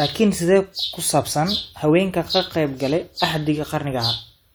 Laakiin sidee ku saabsan haweenka ka qaybta kale ee axdiga qarliga ah?